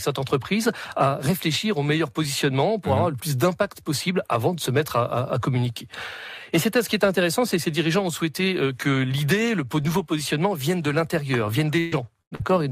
cette entreprise à réfléchir au meilleur positionnement pour mhm. avoir le plus d'impact possible avant de se mettre à, communiquer. Et c'est ce qui est intéressant, c'est que ces dirigeants ont souhaité euh, que l'idée, le nouveau positionnement vienne de l'intérieur, vienne des gens d'accord, de,